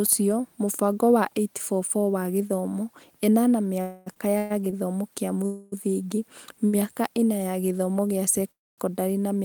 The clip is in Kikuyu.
ũcio, mũbango wa 8-4-4 wa gĩthomo (8 mĩaka ya gĩthomo kĩa mũthingi, mĩaka 4 ya gĩthomo kĩa sekondarĩ na